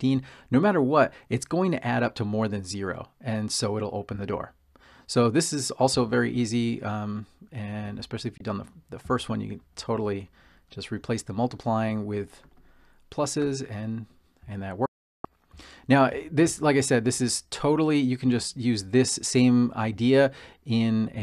no matter what, it's going to add up to more than zero, and so it'll open the door. So this is also very easy, um, and especially if you've done the, the first one, you can totally just replace the multiplying with pluses and, and that Now, this, like I said, this is totally, you can just use this same idea in